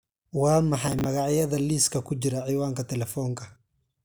waa maxay magacyada liiska ku jira ciwaanka telefoonka